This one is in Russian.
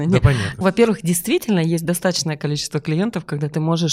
Да, понятно. Во-первых, действительно, есть достаточное количество клиентов, когда ты можешь